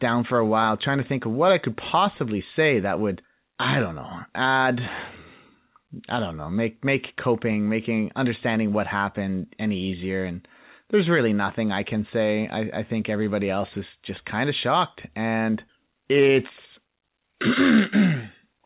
down for a while trying to think of what I could possibly say that would, I don't know, add, I don't know, make, make coping, making understanding what happened any easier. And there's really nothing I can say. I, I think everybody else is just kind of shocked and it's, it's